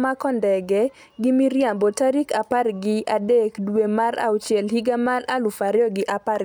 omako ndege gi miriambo tarik apar gi adek dwe mar auchiel higa mar aluf ariyo gi apar